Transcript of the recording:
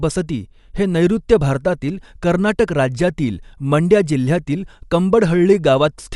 बसती हे नैऋत्य भारतातील कर्नाटक राज्यातील मंड्या जिल्ह्यातील कंबडहळ्ळी गावात